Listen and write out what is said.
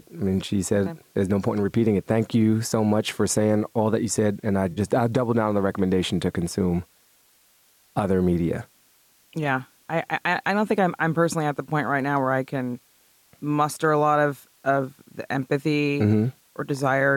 I mean, she said okay. there's no point in repeating it. Thank you so much for saying all that you said. And I just, I double down on the recommendation to consume other media. Yeah. I, I, I don't think I'm, I'm personally at the point right now where I can muster a lot of, of the empathy mm-hmm. or desire